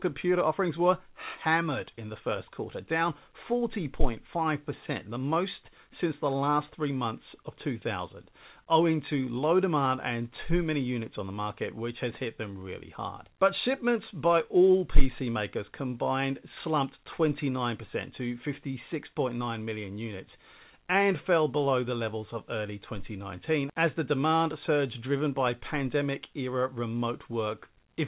computer offerings were hammered in the first quarter, down 40.5%, the most since the last three months of 2000, owing to low demand and too many units on the market, which has hit them really hard. But shipments by all PC makers combined slumped 29% to 56.9 million units, and fell below the levels of early 2019 as the demand surge driven by pandemic era remote work